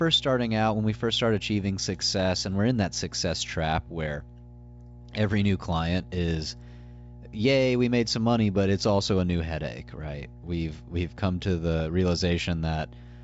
first starting out, when we first start achieving success, and we're in that success trap where every new client is yay we made some money but it's also a new headache right we've we've come to the realization that